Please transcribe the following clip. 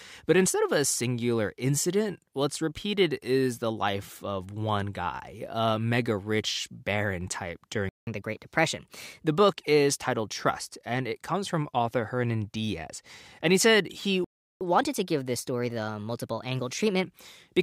But instead of a singular incident, what's repeated is the life of one guy, a mega rich baron type during the Great Depression. The book is titled Trust, and it comes from author Hernan Diaz. And he said he wanted to give this story the multiple angle treatment